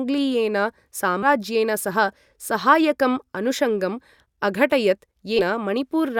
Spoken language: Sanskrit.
आङ्ग्लीयेन साम्राज्येन सह सहायकम् अनुषङ्गम् अघटयत्, येन मणिपुर